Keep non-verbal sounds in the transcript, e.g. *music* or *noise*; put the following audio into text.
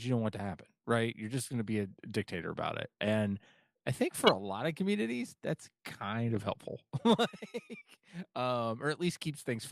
you don't want to happen, right? You're just going to be a dictator about it. And I think for a lot of communities, that's kind of helpful, *laughs* like, um, or at least keeps things